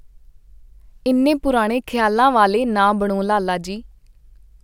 ਇੰਨੇ ਪੁਰਾਣੇ ਖਿਆਲਾਂ ਵਾਲੇ ਨਾ ਬਣੋ, ਲਾਲਾ ਜੀ.